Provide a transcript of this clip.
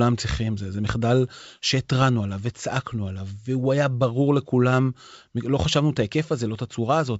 צריכים זה זה מחדל שהתרענו עליו וצעקנו עליו והוא היה ברור לכולם לא חשבנו את ההיקף הזה לא את הצורה הזאת